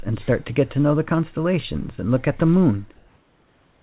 and start to get to know the constellations and look at the moon